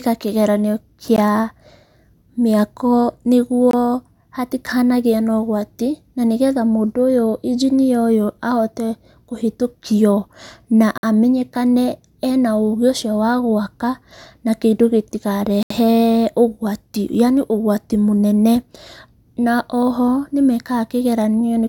kĩgeranio kĩa mĩako nĩguo hatikanagĩe na ũgwati, na nĩgetha mũndũ ũyũ, injinia ũyũ ahote kũhĩtukio na amenyekane ena ũũgĩ ũcio wa gwaka, na kĩndũ gĩtikarehe ũgwati yani ũgwati mũnene. Na oho nĩ mekaga kĩgeranio nĩ